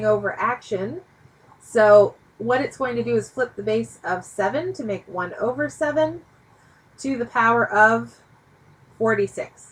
over action. So what it's going to do is flip the base of 7 to make 1 over 7 to the power of 46.